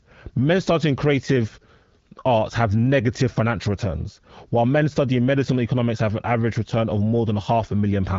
Men studying creative arts have negative financial returns, while men studying medicine and economics have an average return of more than half a million